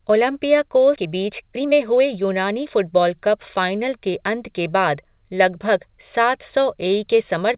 Olympiacos के बीच क्रीम में हुए यूनानी फुटबॉल कप फाइनल के अंत के बाद लगभग सात सौ एईके समर्थक